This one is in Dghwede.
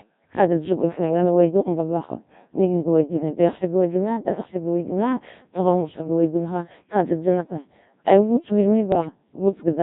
ka jugwaufe ana wudva akha nike na wudne, dada ghe siye da wudne, baya sire da wudne ka dzjanate, wiceneba wuceka